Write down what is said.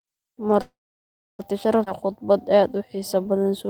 Marti sharafta ayaa khudbad aad u xiiso badan soo